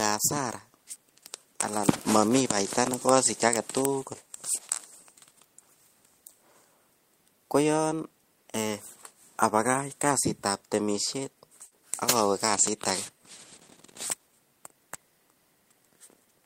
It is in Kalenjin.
asara anan mami faida nekosich age tugul. Koyoon abakach kasitab temisiet ak awe kasit age.